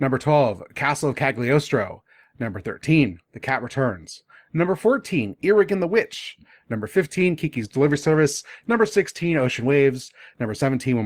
Number 12, Castle of Cagliostro. Number 13, The Cat Returns. Number 14, Earwig and the Witch. Number 15, Kiki's Delivery Service. Number 16, Ocean Waves. Number 17, When